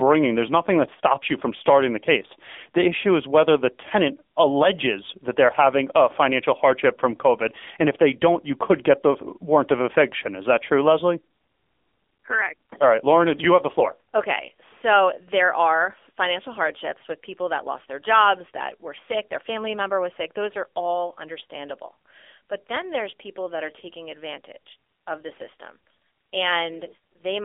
bringing. There's nothing that stops stops you from starting the case. The issue is whether the tenant alleges that they're having a financial hardship from COVID. And if they don't, you could get the warrant of eviction. Is that true, Leslie? Correct. All right, Lauren, you have the floor. Okay, so there are financial hardships with people that lost their jobs, that were sick, their family member was sick. Those are all understandable. But then there's people that are taking advantage of the system and they